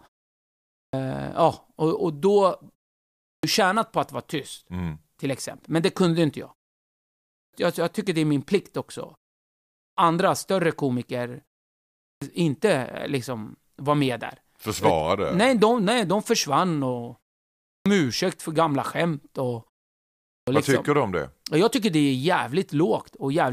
eh, ja, och, och, då ju tjänat på att vara tyst, mm. till exempel. Men det kunde inte jag. jag, jag tycker det är min plikt också. andra större komiker inte eh, liksom var med där. Försvarade? Nej, de, nej, de försvann och, och om ursäkt för gamla skämt. Och, och liksom. Vad tycker du om det? Jag tycker det är jävligt lågt och jävligt